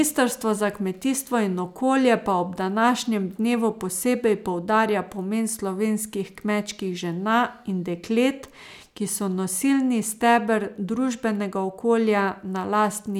Ministrstvo za kmetijstvo in okolje pa ob današnjem dnevu posebej poudarja pomen slovenskih kmečkih žena in deklet, ki so nosilni steber družbenega okolja na lastnih